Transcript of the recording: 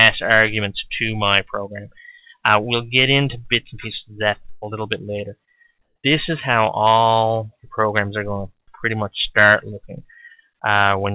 pass arguments to my program. Uh, we'll get into bits and pieces of that a little bit later. This is how all the programs are going to pretty much start looking uh, when